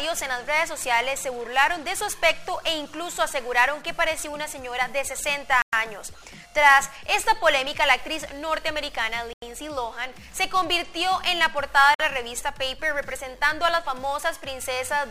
en las redes sociales se burlaron de su aspecto e incluso aseguraron que parecía una señora de 60 años. Tras esta polémica, la actriz norteamericana Lindsay Lohan se convirtió en la portada de la revista Paper representando a las famosas princesas